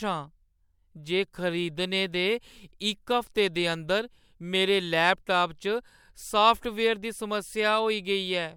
आं जे खरीदने दे इक हफ्ते दे अंदर मेरे लैपटाप च सॉफ्टवेयर दी समस्या होई गेई ऐ